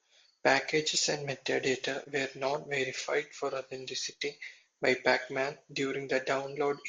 Packages and metadata were not verified for authenticity by pacman during the download-install